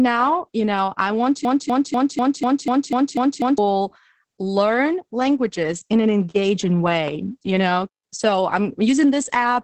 now, you know, I want people learn languages in an engaging way, you know, so i'm using this app